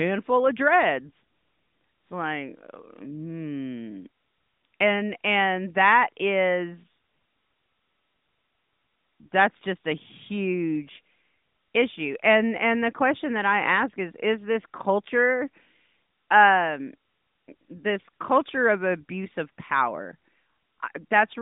handful of dreads. It's like, oh, hmm. And, and that is that's just a huge issue. And and the question that I ask is is this culture um this culture of abuse of power? Uh, that's